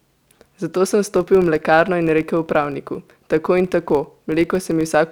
Zato sem stopil v mlekarno in rekel upravniku: "Tako in tako, mleko se mi vsako